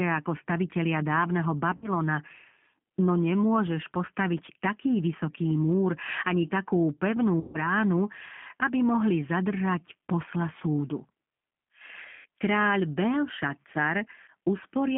ako stavitelia dávneho Babylona, no nemôžeš postaviť taký vysoký múr ani takú pevnú bránu, aby mohli zadržať posla súdu. Kráľ Belšacar usporiadal